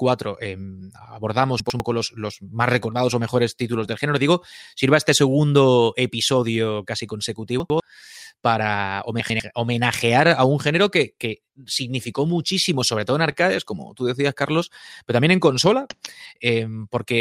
4, em, abordamos un poco los, más recordados o mejores títulos del género, digo, sirva este segundo episodio casi consecutivo para homenajear a un género que, significó muchísimo, sobre todo en arcades, como tú decías, Carlos, pero también en consola, em,